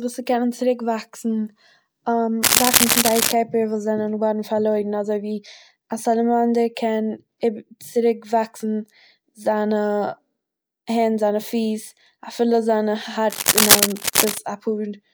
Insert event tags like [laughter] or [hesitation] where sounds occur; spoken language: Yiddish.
וואס ס'קענען צוריקוואקסען - זאכן פון זייער קערפער וואס ס'איז געווארן פארלוירן אזוי ווי א סאלאמאנדיר קען איב [hesitation] צוריקוואקסען זיינע הענט און זיינע פיס אפילו זיינע הארץ און אביס [hesitation] אפאהר